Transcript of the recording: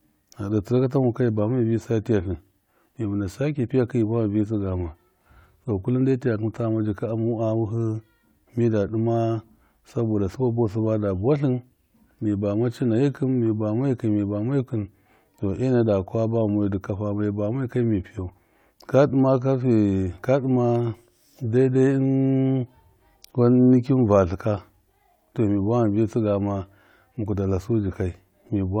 a de tsirakɨ ta muku kami bama mibi sa tiyatl mɨna sake piyakɨ mi buwama tsigama tɔ kullum de tiya ka muku tama jika a wuhɨ mida dɨma sabɔda sɨbabɔ sɨba da buwa tlɨn mi bama cɨna yikɨm mi bama yikṫm mi bama yikɨm ena mida. Kwa bama mɔyu dɨ kafama mi bama yika mi piyau, ka dɨma, karfe ka dɨma dai dai wan kin vatlɨ katɔ mi buwama mi bi tsɨgama muku datlasu jikai mi